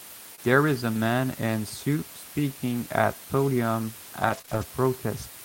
There is a man in suit speaking at a podium at a protest